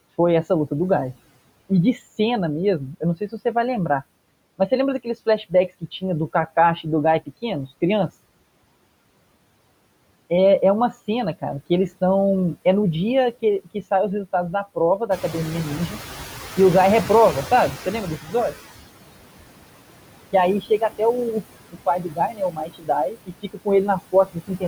foi essa luta do Guy. E de cena mesmo, eu não sei se você vai lembrar. Mas você lembra daqueles flashbacks que tinha do Kakashi e do Guy pequenos, crianças? É, é uma cena, cara, que eles estão. É no dia que, que saem os resultados da prova da Academia Ninja e o Guy reprova, sabe? Você lembra desse episódio? Que aí chega até o, o pai do Guy, né? O Mighty Dai, e fica com ele nas costas, assim,